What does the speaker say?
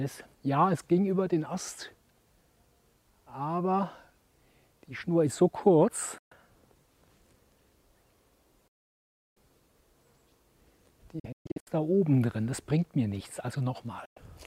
ist. Ja, es ging über den Ast, aber die Schnur ist so kurz, die hängt jetzt da oben drin. Das bringt mir nichts. Also nochmal.